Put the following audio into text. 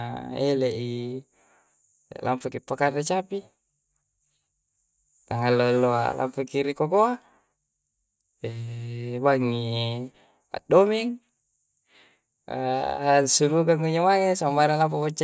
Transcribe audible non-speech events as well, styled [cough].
ele'i, lampaki appakanre capi, tangngallo alloa, lampa ki ri kokoa. [hesitation] bangngi i, addomeng, ansulukang kunjo mange sambarang lampa